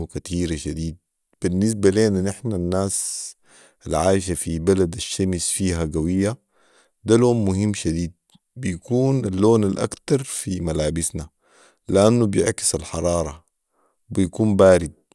كتيره شديد وبالنسبه لينا نحن الناس العايشه في بلد الشمس فيهل قويه ده لون مهم شديد بيكون اللون الاكتر في ملابسنا لانه بيعكس الحراره وبيكون بارد